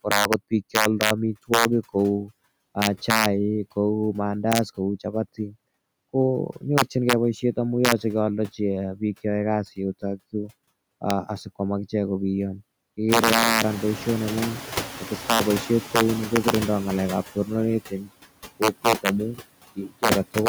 Kora agot piik cha aldai amitwogik kou chaik, kou mandas, kou chapati konyorchingei poishet amun yache kealdachi pik che yae kasi yutayu asikoam akichek kopiyang'sa ikere ile kararan poishoni ye tese tai poishet kou ni kokirindai ng'alek ap chornandit en kokwet amu chi age tugul